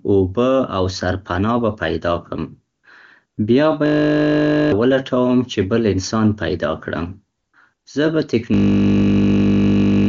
اوبه او سرپناه به پیدا کړم. بیا به ولټوم چې بل انسان پیدا کړم. زه به تکنالوژي